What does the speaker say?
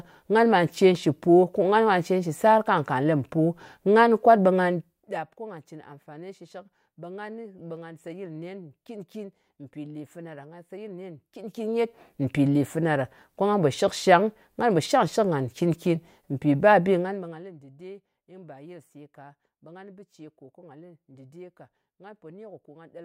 Ngan ɓà cen shɨ po, ko ngan ɓa cen shɨ sar kà kā lep mpo. Ngan kwat ɓe nga ɗàp ko nga cɨn amfani shɨshɨk. Ɓe nganɨ nga seyɨl nen nkin-kin mpì lè fana ɗa. Nga seyil nen knin-kin nyet mpì lè fana ɗa. Ko nga pò shɨkshang. Ko pò shangshɨk ngan nkin-kin. Mpì ba bì ngan ɓe nga lɨ dɨde, im ba yesu ka, ɓe ngan kɨ bɨ ce kò ko nga lɨ dɨde ka. Nga pò ni kɨ kò nga ɗel